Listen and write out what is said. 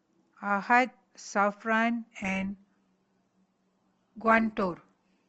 Ahad Zafran and Guntur